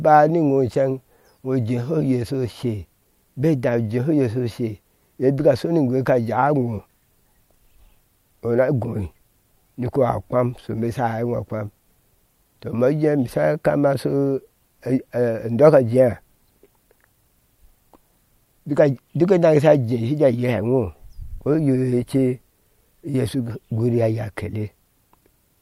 baniŋo ceŋ ŋo ujeho ye shoshe be ɛda ujeho yesho she ye biko shoni gwe ka ja ŋo ŋo na gɔi ni ku aɛi ukpam shome ye sha aɛi eŋo a kpam to ma je ma sha jee shi jee ye hɛ ŋo oyece yeshu gɔɔ yaya kele